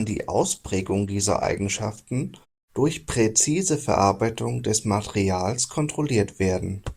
die Ausprägung dieser Eigenschaften durch präzise Verarbeitung des Materials kontrolliert werden.